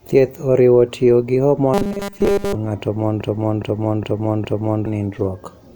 Thieth oriwo tiyo gi hormone e thiedho ng'ato mondo nindruok.